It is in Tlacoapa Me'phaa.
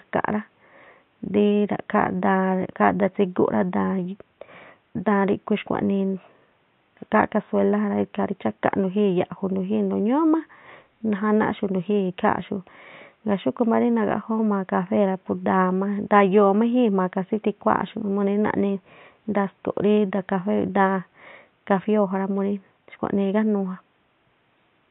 makaꞌ rá, rí ra̱khaaꞌ daa rí ra̱̱kháá daa tsígúꞌ rá daai daan ríkhui̱ xkhua̱nii, ra̱khááꞌ kasuéla ja rá, ikhaa rí chákaꞌ ndujii̱, nugii̱ ndu ñúúꞌ má najanáꞌxu̱ ndu̱jii̱ ikháa̱nꞌxu̱. Ngaa̱ xúꞌkhui̱ má rí nagaꞌjóó jma̱a kafé rá pu daan má, dayoo má ijii̱ má kasí tikhuáa̱nꞌxu̱ꞌ mu rí naꞌni ndaꞌku̱ rí kakafé daan kafiúu̱ ja rá murí xkuaꞌnii igájnuu.